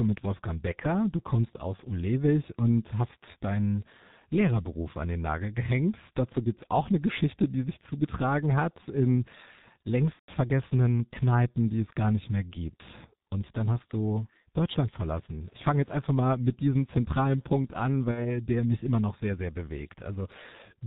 und mit Wolfgang Becker. Du kommst aus Ulewig und hast deinen Lehrerberuf an den Nagel gehängt. Dazu gibt's auch eine Geschichte, die sich zugetragen hat in längst vergessenen Kneipen, die es gar nicht mehr gibt. Und dann hast du Deutschland verlassen. Ich fange jetzt einfach mal mit diesem zentralen Punkt an, der mich immer noch sehr, sehr bewegt. Also,